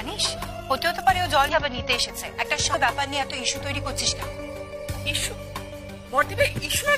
জানিস হতে হতে পারে ও জল আবার নিতে এসেছে একটা ব্যাপার নিয়ে এত ইস্যু তৈরি করছিস কেন ইস্যু বর্দিবে ইস্যু করার